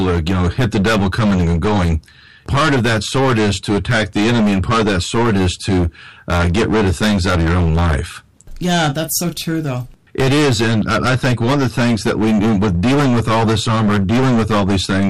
to you know hit the devil coming and going part of that sword is to attack the enemy and part of that sword is to uh, get rid of things out of your own life yeah that's so true though it is and i think one of the things that we with dealing with all this armor dealing with all these things